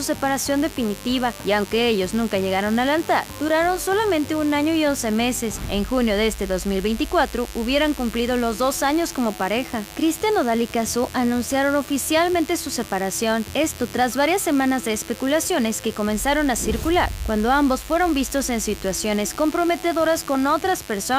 separación definitiva y aunque ellos nunca llegaron al altar, duraron solamente un año y 11 meses. En junio de este 2024 hubieran cumplido los dos años como pareja. Cristian Odal y anunciaron oficialmente su separación, esto tras varias semanas de especulaciones que comenzaron a circular, cuando ambos fueron vistos en situaciones comprometedoras con otras personas